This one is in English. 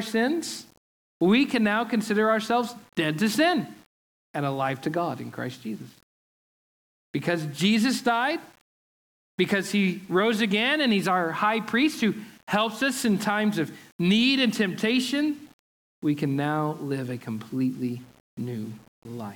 sins, we can now consider ourselves dead to sin and alive to God in Christ Jesus. Because Jesus died, because he rose again, and he's our high priest who helps us in times of need and temptation, we can now live a completely new life.